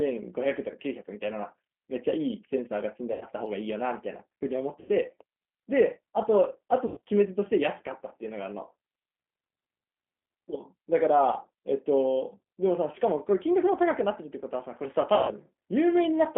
3500とか900みたいな、めっちゃいいセンサーが積んでった方がいいよな、みたいなふうに思ってて。で、あと、あと決め手として安かったっていうのがあるの。そうだから、えっと、でもさ、しかもこれ金額も高くなってるってことはさ、これさ、多分、有名になった